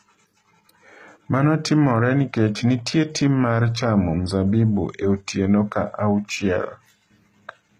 Mano timore nikech nitie tim mar chamo mzabibu e otieno ka auchiel.